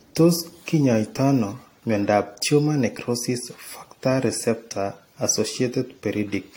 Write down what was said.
Tos kinyaaytano myondap tumor necrosis factor receptor associated peridic